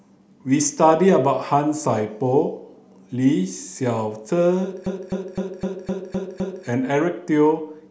we studied about Han Sai Por Lee Seow Ser and Eric Teo